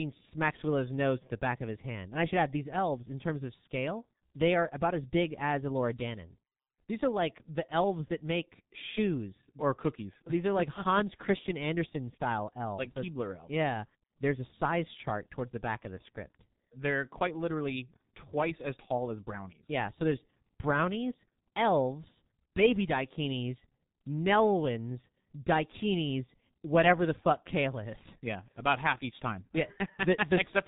smacks Willow's nose with the back of his hand. And I should add, these elves, in terms of scale, they are about as big as Elora Danan. These are like the elves that make shoes. Or cookies. These are like Hans Christian Andersen style elves. Like That's, Keebler elves. Yeah. There's a size chart towards the back of the script. They're quite literally twice as tall as brownies. Yeah, so there's brownies, elves, baby daikinis, Nelwyns, daikinis, whatever the fuck Kael is. Yeah, about half each time. Yeah, the the